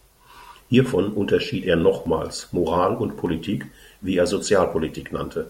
Hiervon unterschied er nochmals „Moral und Politik“, wie er Sozialpolitik nannte.